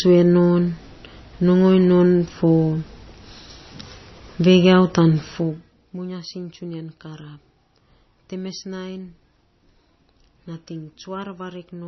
tsue non, nongoing non fo vegiau tan fo muinyasing tsunian karap. Tee mes nainy natiny tsuar vaarik